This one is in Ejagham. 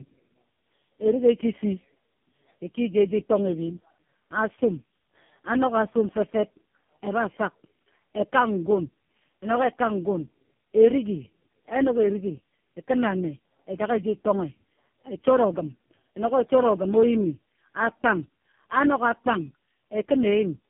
erik e ki si e ki ji e ji tonghe ebhin a sum a nok a sum fep fep e bha fak e kak ngun e nok e kak ngun e righi e nok e righi e kǝn ane e jak eji tonghe e chot ogǝm e nok e chot ogim o yim a kpang a nok a kpang e kǝn eyim,